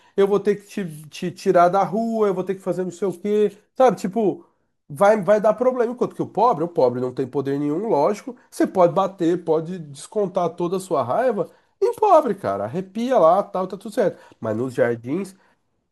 Eu vou ter que te, te tirar da rua, eu vou ter que fazer não sei o quê. Sabe? Tipo, vai, vai dar problema. Enquanto que o pobre, o pobre não tem poder nenhum, lógico. Você pode bater, pode descontar toda a sua raiva em pobre, cara. Arrepia lá, tal, tá tudo certo. Mas nos jardins.